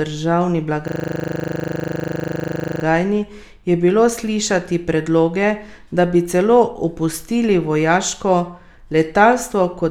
državni blagajni je bilo slišati predloge, da bi celo opustili vojaško letalstvo